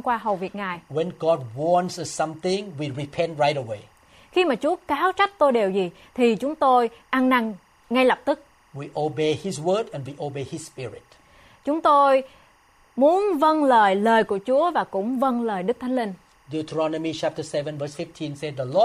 qua hầu việc Ngài. When God warns us something, we repent right away. Khi mà Chúa cáo trách tôi điều gì thì chúng tôi ăn năn ngay lập tức. We obey his word and we obey his spirit. Chúng tôi muốn vâng lời lời của Chúa và cũng vâng lời Đức Thánh Linh. Deuteronomy chapter 7 verse 15 said the Lord